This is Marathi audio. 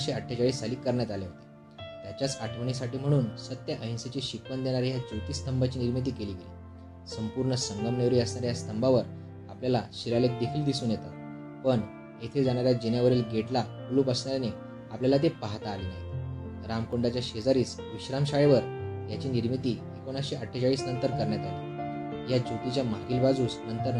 अठ्ठेचाळीस साली करण्यात आले होते त्याच्याच आठवणीसाठी म्हणून सत्य अहिंसेची शिकवण देणाऱ्या या ज्योतिस्तंभाची निर्मिती केली गेली संपूर्ण संगमनेवरी असणाऱ्या या स्तंभावर आपल्याला शिलालेख देखील दिसून येतात पण येथे जाणाऱ्या जिन्यावरील गेटला कुलूप असल्याने आपल्याला ते पाहता आले नाही रामकुंडाच्या शेजारीच विश्रामशाळेवर याची निर्मिती एकोणीसशे अठ्ठेचाळीस नंतर करण्यात आली या ज्योतीच्या मागील बाजूस नंतर